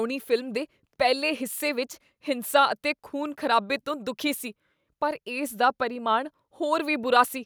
film ਦੇ ਪਹਿਲੇ ਹਿੱਸੇ ਵਿੱਚ ਹਿੰਸਾ ਅਤੇ ਖ਼ੂਨ ਖ਼ਰਾਬੇ ਤੋਂ ਦੁਖੀ ਸੀ ਪਰ ਇਸ ਦਾ ਪਰਿਮਾਣ ਹੋਰ ਵੀ ਬੁਰਾ ਸੀ